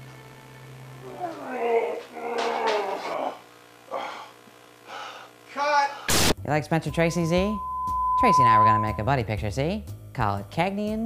Cut! You like Spencer Tracy, Z? Tracy and I were gonna make a buddy picture, see? Call it Cagney and